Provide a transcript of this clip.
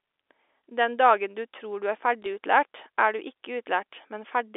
Den dagen du tror du er ferdigutlært er du ikke utlært, men ferdig.